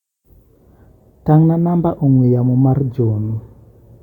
Tang'na namba ong'ue yamo mar John.